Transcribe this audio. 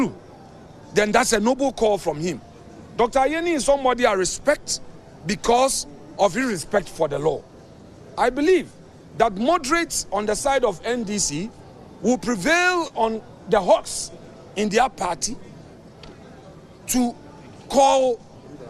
then that's a noble call from him. Dr. Ayine is somebody I respect because of his respect for the law. I believe that moderates on the side of NDC will prevail on the hawks in their party to call